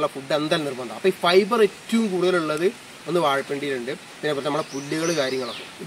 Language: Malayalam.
ഫുഡ് എന്തായാലും നിർബന്ധം അപ്പൊ ഈ ഫൈബർ ഏറ്റവും കൂടുതലുള്ളത് ഒന്ന് വാഴപ്പിണ്ടിയിലുണ്ട് പിന്നെ നമ്മുടെ പുല്ലുകൾ കാര്യങ്ങളൊക്കെ